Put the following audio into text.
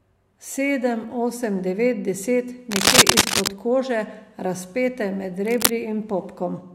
Sedem, osem, devet, deset, nekje izpod kože, razpete med rebri in popkom.